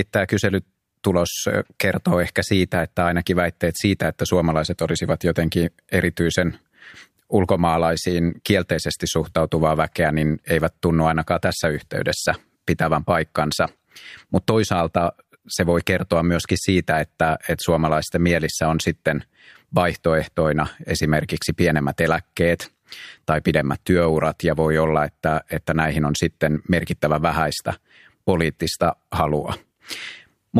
tämä kyselytulos kertoo ehkä siitä, että ainakin väitteet siitä, että suomalaiset olisivat jotenkin erityisen ulkomaalaisiin kielteisesti suhtautuvaa väkeä, niin eivät tunnu ainakaan tässä yhteydessä pitävän paikkansa. Mutta toisaalta se voi kertoa myöskin siitä, että, että suomalaisten mielissä on sitten vaihtoehtoina esimerkiksi pienemmät eläkkeet – tai pidemmät työurat ja voi olla, että, että näihin on sitten merkittävä vähäistä poliittista halua. Mutta